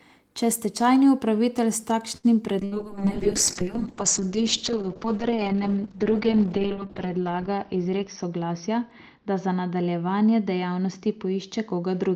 Če stečajni upravitelj s takšnim predlogom ne bi uspel, pa sodišču v podrejenem drugem delu predlaga izrek soglasja, da za nadaljevanje dejavnosti poišče koga